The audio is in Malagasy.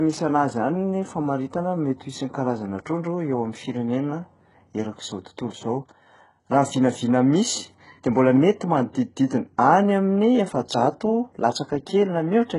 misy anazy ihany ny famaritana ny mety ho isan'ny karazana trondro eo am'firenena erak'izao tontolo izao. Raha ny vinavina misy dia mbôla mety manodidididina any amin'ny efajato latsaka kely na mihoatra